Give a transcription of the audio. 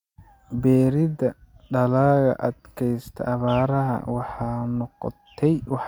Beeridda dalagga adkaysta abaaraha waxay